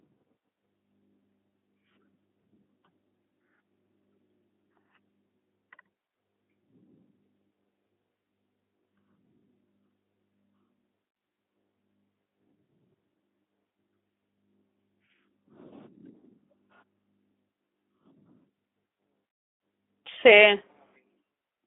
Sí.